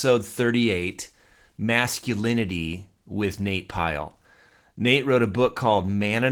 38 Masculinity with Nate Pyle. Nate wrote a book called Man